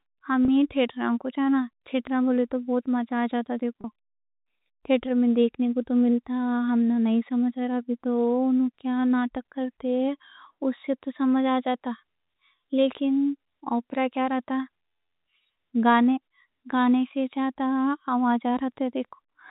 ہمیں تھیٹراں کو جانا، تھیٹراں بولے تو بہت مزہ آجاتا، دیکھو۔ تھیٹر میں دیکھنے کو تو ملتا، ہمنا نہیں سمجھ رہا بھی تو انو کیا ناٹک کرتے، اوہ اس سے تو سمجھ آجاتا۔ لیکن اوپرا کیا رہتا، گانے گانے سے جاتا آواز آ رہتے، دیکھو